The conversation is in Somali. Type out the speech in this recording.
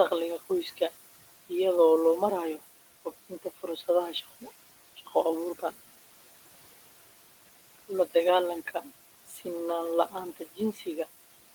dakhliga qoyska, iyadoo loo marayo kobcinta fursadaha shaqo abuurka, la-dagaallanka sinnaan la’aanta jinsiga,